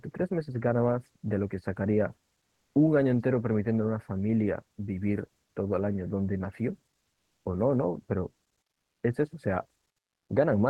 tres meses, gana más de lo que sacaría un año entero permitiendo a una familia vivir todo el año donde nació, o no, no, pero es eso, o sea, ganan